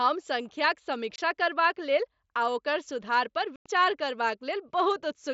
हम सङ्ख्याक समीक्षा करबाकलेल आ ओकर सुधार पर विचार करबाकलेल बहुत उत्सुक